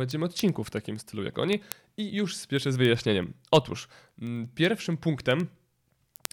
prowadzimy odcinków w takim stylu jak oni. I już spieszę z wyjaśnieniem. Otóż, pierwszym punktem,